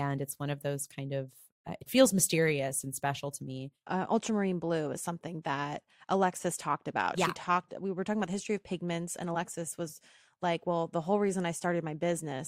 And it's one of those kind of uh, it feels mysterious and special to me. Uh, ultramarine blue is something that Alexis talked about. Yeah. She talked, we were talking about the history of pigments, and Alexis was like, well, the whole reason I started my business,